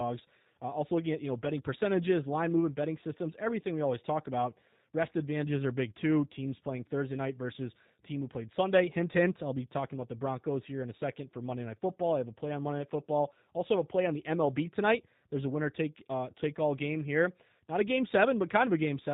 dogs. Uh, also looking at you know betting percentages, line movement, betting systems, everything we always talk about. Rest advantages are big too. Teams playing Thursday night versus team who played Sunday. Hint, hint. I'll be talking about the Broncos here in a second for Monday Night Football. I have a play on Monday Night Football. Also have a play on the MLB tonight. There's a winner take uh, take all game here. Not a game seven, but kind of a game seven,